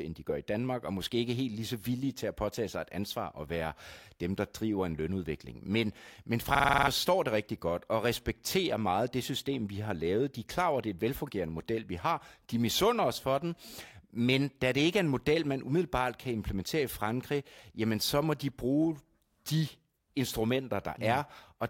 end de gør i Danmark, og måske ikke helt lige så villige til at påtage sig et ansvar og være dem, der driver en lønudvikling. Men, men Frankrig forstår det rigtig godt og respekterer meget det system, vi har lavet. De er klar over, at det er et velfungerende model, vi har. De misunder os for den, men da det ikke er en model, man umiddelbart kan implementere i Frankrig, jamen så må de bruge de instrumenter, der mm. er, og